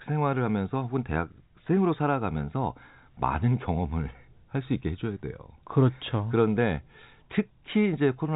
생활을 하면서 혹은 대학생으로 살아가면서 많은 경험을 할 수 있게 해줘야 돼요. 그렇죠. 그런데 특히 이제 코로나